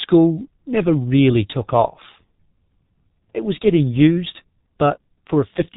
school never really took off. It was getting used, but for a $50